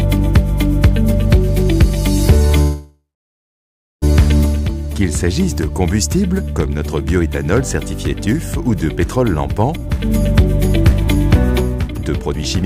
Qu'il s'agisse de combustibles comme notre bioéthanol certifié TUF ou de pétrole lampant, de produits chimiques